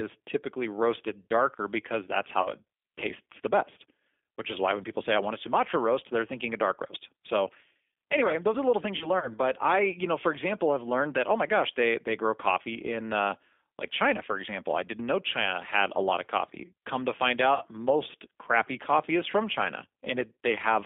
typically roasted darker because that's how it tastes the best which is why when people say I want a Sumatra roast, they're thinking a dark roast. So anyway, okay. those are the little things you learn. But I, you know, for example, have learned that oh my gosh, they they grow coffee in uh, like China, for example. I didn't know China had a lot of coffee. Come to find out, most crappy coffee is from China, and it, they have